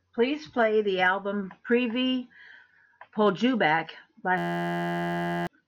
Please play the album Prvi Poljubac by